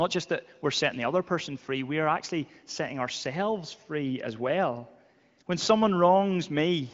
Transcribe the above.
not just that we're setting the other person free, we are actually setting ourselves free as well. When someone wrongs me,